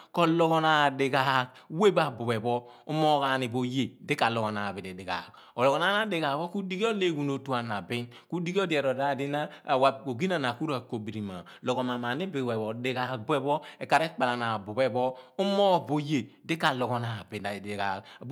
ko lo gho naan dighaagh we pho abuphe pho umoogh gha ni bo oye di ka loghonaan adighaagh pho ku dighi olo eghuun otu ana bin ku dighi edi na ra wa di ogi na ana kua kobirima. Loghonaan anini dighaagh, ekaarekpulum bue pho umoogh bo oye di ka loghonaan bidi dighaagh.